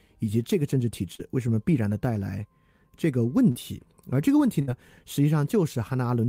以及这个政治体制为什么必然的带来这个问题？而这个问题呢，实际上就是哈纳阿伦